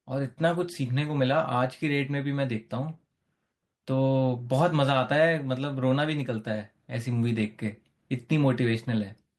और इतना कुछ सीखने को मिला आज की डेट में भी मैं देखता हूँ तो बहुत मज़ा आता है मतलब रोना भी निकलता है ऐसी मूवी देख के इतनी मोटिवेशनल है